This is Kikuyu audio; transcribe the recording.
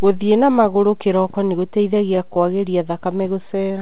Gũthĩi na magũrũ kĩroko nĩgũteithagia kũagĩrĩa thamame gũcera.